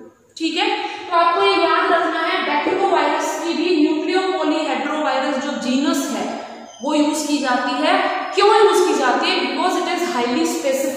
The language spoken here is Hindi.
ठीक है तो आपको ये याद रखना है बैक्टीरियोवायरस की भी न्यूक्लियोपोलीहेड्रोवायरस जो जीनस है वो यूज की जाती है क्यों यूज की जाती है because it is highly specific